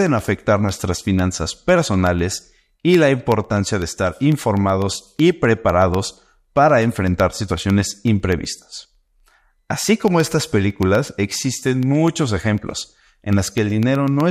afectar nuestras finanzas personales y la importancia de estar informados y preparados para enfrentar situaciones imprevistas. Así como estas películas, existen muchos ejemplos en las que el dinero no